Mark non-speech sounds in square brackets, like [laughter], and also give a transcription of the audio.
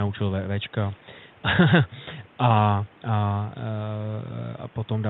nenaučil v, Včka. [laughs] a, a, eh, a potom dám